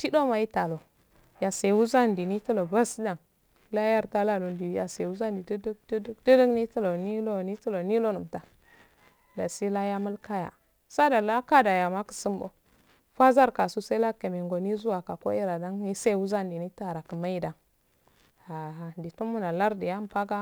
mdiloma italu yasaw sandil ntilo bassda layarkala and asuhsse ni dududu nitallo milo nittolo milo muftta dasi laya mulkaya sada milakalaye susunda basar kasu sullacke megungo mezuwansla korandan messa wuzzan ninittara maidda aha nditu nulo lardu yawpaga